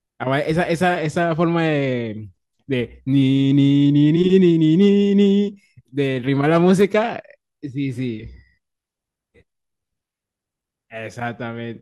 Ahora, Esa, esa, esa forma de, de ni, ni, ni, ni, ni, ni, ni, ni, de rimar la música, sí, sí, exactamente.